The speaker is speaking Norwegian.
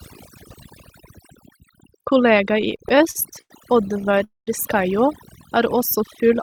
Kollega i øst, Oddvar Skaiaa, er også full